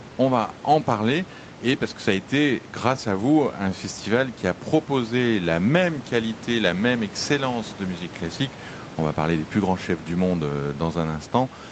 on va en parler, et parce que ça a été, grâce à vous, un festival qui a proposé la même qualité, la même excellence de musique classique. On va parler des plus grands chefs du monde euh, dans un instant,